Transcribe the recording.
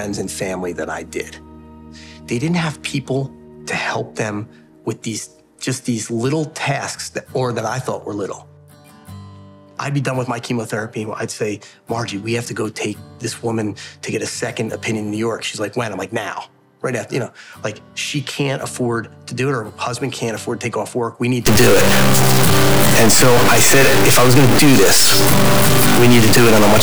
and family that I did. They didn't have people to help them with these just these little tasks that, or that I thought were little. I'd be done with my chemotherapy. I'd say, Margie, we have to go take this woman to get a second opinion in New York. She's like, when? I'm like, now, right after, you know, like she can't afford to do it. Her husband can't afford to take off work. We need to do it. And so I said, if I was going to do this, we need to do it on a much